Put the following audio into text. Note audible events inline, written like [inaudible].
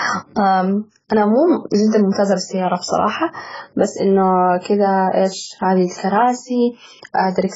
[laughs] أنا مو جدا ممتازة بالسيارة بصراحة، بس إنه كده إيش؟ هذي الكراسي،